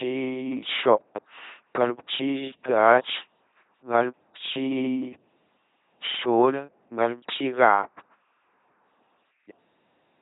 galbchixop, galbchigall, galbchixonꞌ, galbchigaa,